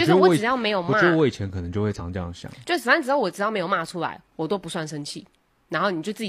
就是我只要没有骂，我觉得我以前可能就会常常这样想，就反正只要我只要没有骂出来，我都不算生气。然后你就自己